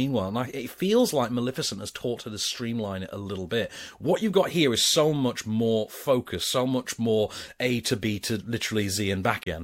meanwhile, and I, it feels like Maleficent has taught her to streamline it a little bit. What you've got here is so much more focus, so much more A to B to literally Z and back again,